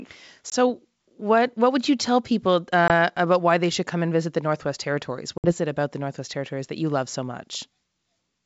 So, what what would you tell people uh, about why they should come and visit the Northwest Territories? What is it about the Northwest Territories that you love so much?